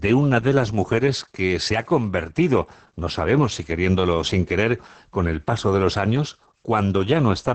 de una de las mujeres que se ha convertido, no sabemos si queriéndolo o sin querer, con el paso de los años, cuando ya no está